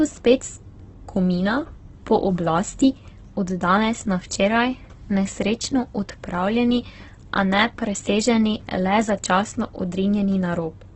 spet skomina po oblasti od danes na včeraj, nesrečno odpravljeni, a ne preseženi, le začasno odrinjeni na rob.